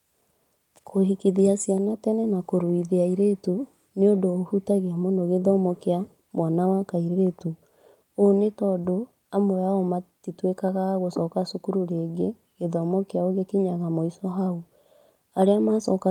Kũhikithia ciana tene na kũruithia airĩtu nĩundũ ũhutagia mũno gĩthomo kĩa mwana wa kaĩrĩtũ ũũ nĩtondũ amwe ao matitwĩkaga a gũcoka cukuru rĩngĩ gĩthomo kĩao gĩkinyaga mũico hau. Arĩa macoka